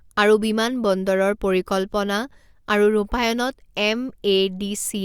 আৰু বিমানবন্দৰৰ পৰিকল্পনা আৰু ৰূপায়ণত এমএডিচিয়ে